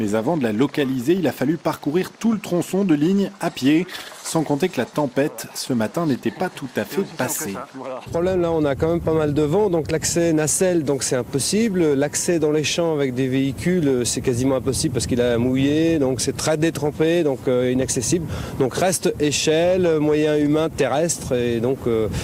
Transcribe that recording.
Mais avant de la localiser, il a fallu parcourir tout le tronçon de ligne à pied, sans compter que la tempête ce matin n'était pas tout à fait passée. Le problème là, on a quand même pas mal de vent, donc l'accès nacelle, donc c'est impossible. L'accès dans les champs avec des véhicules, euh, c'est quasiment impossible parce qu'il a mouillé, donc c'est très détrempé, donc euh, inaccessible. Donc reste échelle, moyen humain terrestre, et donc euh,